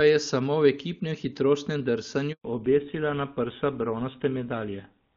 je samo v ekipnem hitrostnem drsanju obesila na prsa bronaste medalje.